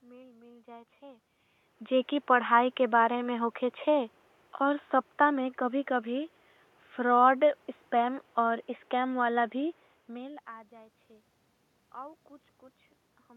मेल मिल जाएच्छे जेकी। पढ़ाई के बारे में होकेच्छे और सप्ता में कभी कभी फ्रॉड। स्पैम और स्कैम वाला भी मेल आजाएच्छे अव कुछ कुछ।